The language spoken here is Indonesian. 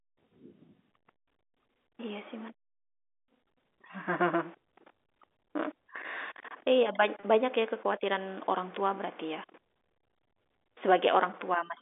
Iya sih, man Heeh. Iya ba banyak ya kekhawatiran orang tua berarti ya? Sebagai orang tua, Masnya